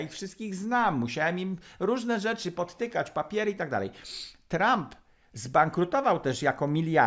ich wszystkich znam. Musiałem im różne rzeczy rzeczy, podtykać papiery i tak dalej. Trump zbankrutował też jako miliarder